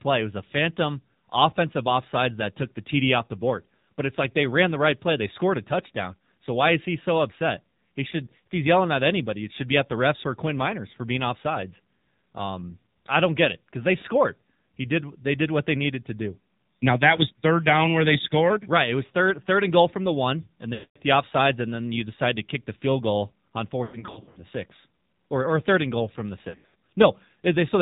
play. It was a phantom offensive offsides that took the TD off the board. But it's like they ran the right play. They scored a touchdown. So why is he so upset? He should, if he's yelling at anybody, it should be at the refs or Quinn Meinerz for being offsides. Um, I don't get it because they scored. He did. They did what they needed to do. Now that was third down where they scored. Right. It was third, third and goal from the one, and get the offsides, and then you decide to kick the field goal on fourth and goal from the six, or or third and goal from the six. No, they so they